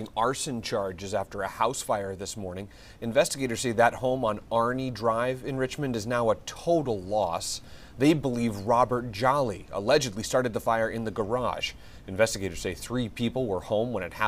arson charges after a house fire this morning. Investigators say that home on Arney Drive in Richmond is now a total loss. They believe Robert Jolly allegedly started the fire in the garage. Investigators say three people were home when it